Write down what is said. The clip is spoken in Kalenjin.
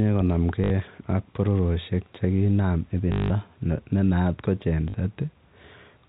konamge ak boriosiek chekinam ibinda nenaat ko GEN-Z',ko